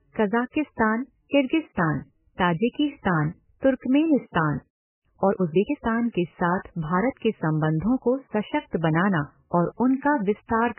Kazakhstan, Kyrgyzstan, Tajikistan, Turkmenistan और Uzbekistan के साथ भारत के संबंधों को सशक्त बनाना और उनका विस्तार